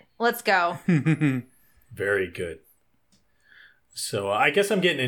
Let's go. Very good. So uh, I guess I'm getting a